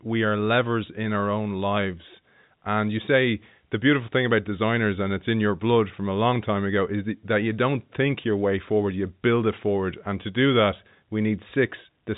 we are levers in our own lives. And you say, the beautiful thing about designers, and it's in your blood from a long time ago, is that you don't think your way forward, you build it forward. And to do that, we need six